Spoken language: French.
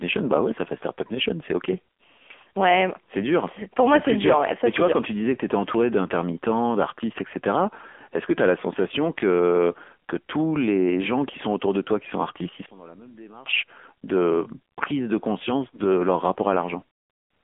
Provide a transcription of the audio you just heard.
Nation. Bah ouais, ça fait Startup Nation, c'est OK. Ouais. C'est dur. Pour moi, c'est dur. et tu vois, quand tu disais que tu étais entouré d'intermittents, d'artistes, etc., est-ce que tu as la sensation que, que tous les gens qui sont autour de toi, qui sont artistes, ils sont dans la même démarche de prise de conscience de leur rapport à l'argent